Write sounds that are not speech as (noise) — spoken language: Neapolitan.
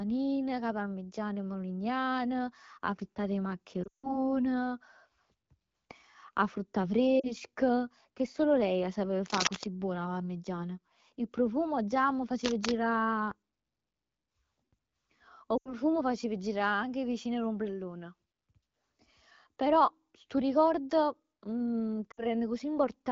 panin cu 'a parmigian 'e mulignan. 'A frittat 'e maccarun. 'A frutta fresc, che solo lei 'a sapev fa accussì buona 'a parmigian. Il profumo già m' facev girà (hesitation) 'o profum facev girà anche l'ombrellon. Però stu ricordo che rende così